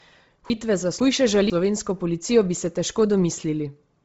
Hujše žalitve za slovensko policijo bi se težko domislili!